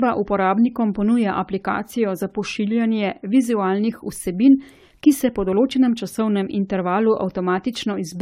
uporabnikom ponuja aplikacijo za pošiljanje vizualnih vsebin, ki se po določenem časovnem intervalu avtomatično